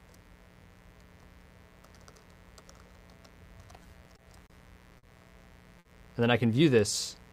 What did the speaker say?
And then I can view this